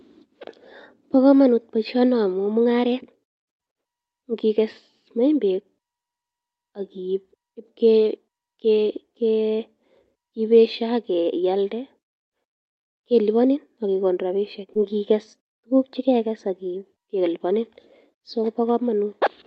Po kamanut poishoni amu mung'aret. Ngikes maembek ak iip ipkipesha ak ialde kelipanin ak kekonin rapishek. Ngikes tuguk che kekess kelipanin. So, ko pa kamanut .